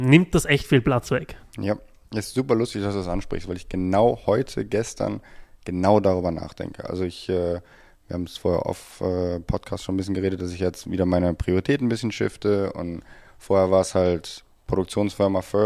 nimmt das echt viel Platz weg. Ja, ist super lustig, dass du das ansprichst, weil ich genau heute, gestern genau darüber nachdenke. Also ich, äh, wir haben es vorher auf äh, Podcast schon ein bisschen geredet, dass ich jetzt wieder meine Prioritäten ein bisschen shifte und vorher war es halt Produktionsfirma